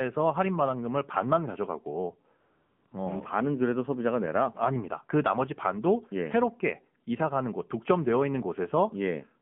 할인 반환금을 반만 가져가고 어 음, 반은 그래도 소비자가 내라. 아닙니다. 그 나머지 반도 예. 새롭게 이사 가는 곳 독점되어 있는 곳에서 예.